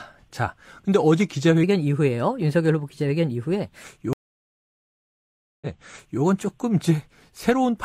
자, 근데 어제 기자회견 이후에요. 윤석열 후보 기자회견 이후에 요건 조금 이제 새로운